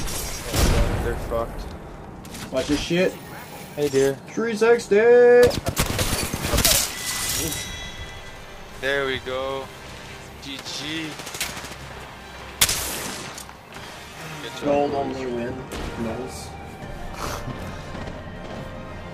they're fucked. Watch this shit. Hey, dear. 360! Oof. There we go. GG. Gold only win. Nice.